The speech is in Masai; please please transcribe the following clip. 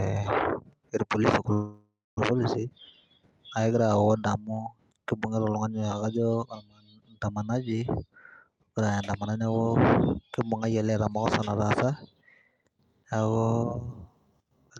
eh, irpolisi kulo, irpolisi naa kegira ayau order amu kibung'ita oltungani laa kajo andamanaji ogira aeandamana neeku kibung'aki ele eeta makosa natasa neeku kajo